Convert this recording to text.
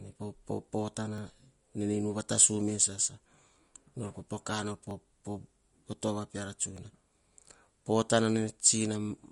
o potanene. Nene u nuva tasu sasa. Nor popoka nor potova peara. Potananene tsinam